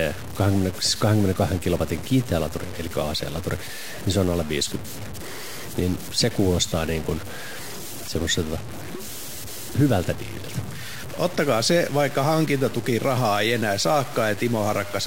20, 22 siis kilowatin kiinteä laturi, eli AC-laturi, niin se on alle 50. Niin se kuulostaa niin kuin semmoiselta hyvältä diililtä. Ottakaa se, vaikka hankintatuki rahaa ei enää saakka ja Timo Harakka